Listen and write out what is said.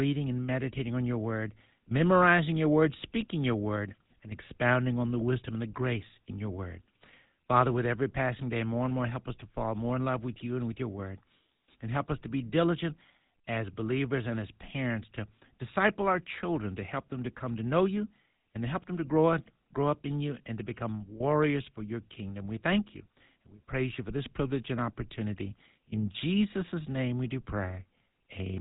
reading and meditating on your word, memorizing your word, speaking your word, and expounding on the wisdom and the grace in your word. Father, with every passing day, more and more help us to fall more in love with you and with your word, and help us to be diligent as believers and as parents to disciple our children, to help them to come to know you and to help them to grow up, grow up in you and to become warriors for your kingdom. We thank you and we praise you for this privilege and opportunity. In Jesus' name we do pray. Amen.